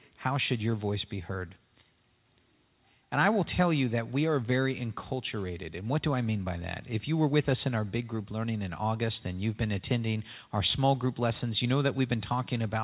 How should your voice be heard? And I will tell you that we are very enculturated. And what do I mean by that? If you were with us in our big group learning in August and you've been attending our small group lessons, you know that we've been talking about